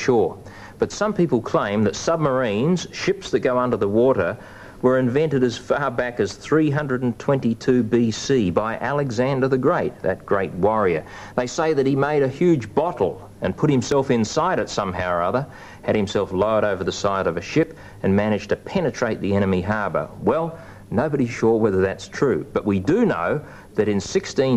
sure. But some people claim that submarines, ships that go under the water, were invented as far back as 322 BC by Alexander the Great, that great warrior. They say that he made a huge bottle and put himself inside it somehow or other, had himself lowered over the side of a ship and managed to penetrate the enemy harbour. Well, Nobody's sure whether that's true, but we do know that in 1620,